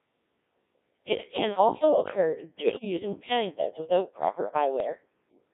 It can also occur due to using tanning beds without proper eyewear.